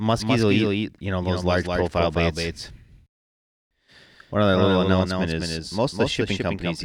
muskies will eat, you know, those large profile baits. One other little announcement is most of the shipping companies